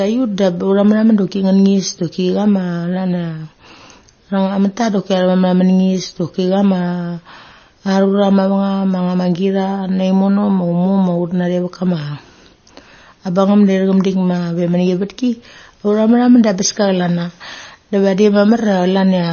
I ut de autha mechamen doki nget nges doki chama chlana, thango meta doki atha va mechamen nges doki chama arurcha ma vengem ma cha ma git cha nemo ma utmo ma ut natne ve kama, a bangnem da i them dik ma ngve mini ivet ki, autha mecha mechamen de bes a chlana. De vadi mamar a chlan cha